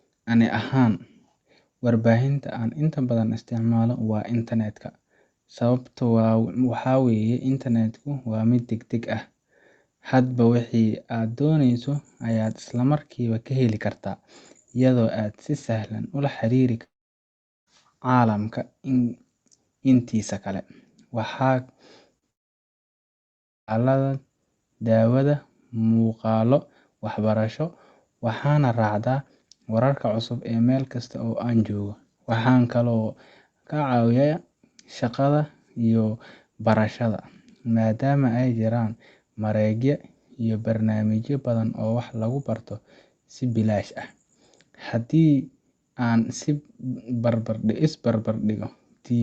Aniga ahaan, warbaahinta aan inta badan isticmaalo waa internet ka. Sababtu waxa weeye internet ku waa mid degdeg ah, hadba wixii aad dooneyso ayaad isla markiiba ka heli kartaa, iyadoo aad si sahlan ula xiriiri caalamka intiisa kale. Waxaan maqaalada, daawadaa muuqaalo waxbarasho, waxaanan raacdaa wararka cusub meel kasta oo aan joogo. Waxaa kaloo iga caawiya shaqada iyo barashada, maadaama ay jiraan mareegaha iyo barnaamijyo badan oo wax lagu barto si bilaash ah. Haddii aan is barbar dhigo TV